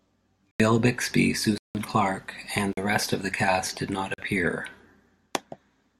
Bill Bixby, Susan Clark, and the rest of the cast did not appear.